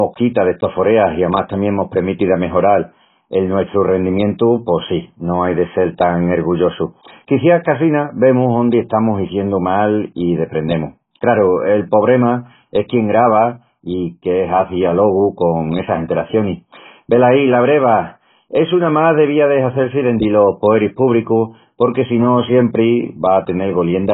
quita d'estoforeas i amás tamién mos premiti d'amejoral el nuestru rendimientu, pos sí. No ai de sel tan ergullosus. Quiciás qu'assina vemus ondi estamus hiziendu mal i deprendemus. Craru, el pobrema es quién grava i qué hazi alogu con essas enteracionis. Velaí la breva! Essu namás devía de hazel-si dendi los poeris púbricus porque si no siempri va a tenel golienda